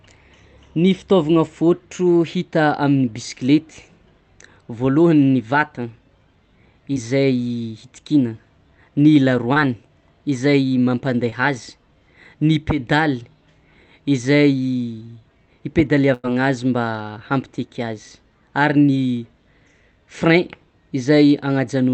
Ny fitaovagna fôtotro hita amin'ny biskilety: vôlohany ny vatagna izay hitikinagna, ny laroàny izay mampandaiha azy, ny pedaly izay hipedaliavagna azy mba hampiteky azy, ary ny frein zay agnajanonagna